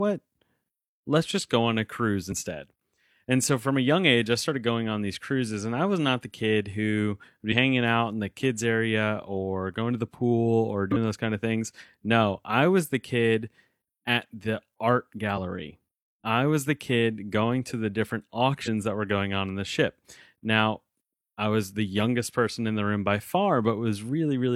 what? Let's just go on a cruise instead. And so from a young age, I started going on these cruises, and I was not the kid who would be hanging out in the kids' area or going to the pool or doing those kind of things. No, I was the kid at the art gallery. I was the kid going to the different auctions that were going on in the ship. Now, I was the youngest person in the room by far, but it was really, really